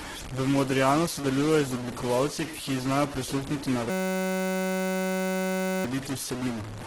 V Modrijanu sodelujejo z oblikovalci, ki znajo prisluhniti uskladiti z vsebino.